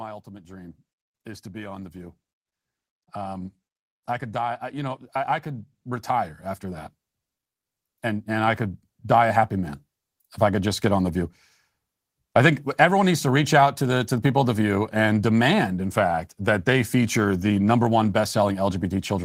my ultimate dream is to be on The View. Um, I could die, you know, I, I could retire after that, and and I could die a happy man if I could just get on The View. I think everyone needs to reach out to the to the people of the View and demand, in fact, that they feature the number one best-selling LGBT children's